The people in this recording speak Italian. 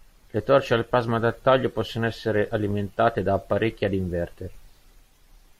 Le torce al plasma da taglio possono essere alimentate da apparecchi ad inverter.